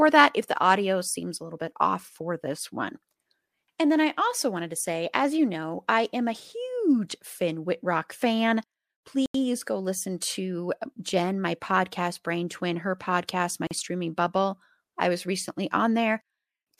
for that if the audio seems a little bit off for this one. And then I also wanted to say, as you know, I am a huge Finn Wittrock fan please go listen to uh, Jen, my podcast, Brain Twin, her podcast, My Streaming Bubble. I was recently on there